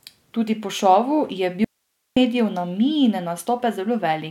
Tudi po šovu je bil medijev na Miine nastope zelo velik.